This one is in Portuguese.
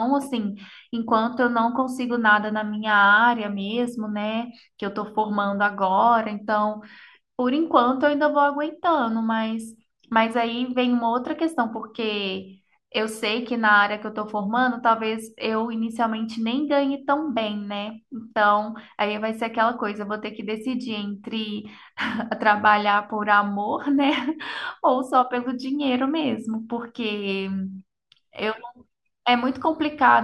assim, enquanto eu não consigo nada na minha área mesmo, né, que eu estou formando agora. Então, por enquanto, eu ainda vou aguentando, mas, mas aí vem uma outra questão, porque eu sei que na área que eu estou formando, talvez eu inicialmente nem ganhe tão bem, né? Então, aí vai ser aquela coisa, eu vou ter que decidir entre. a trabalhar por amor, né? Ou só pelo dinheiro mesmo, porque eu, é muito complicado,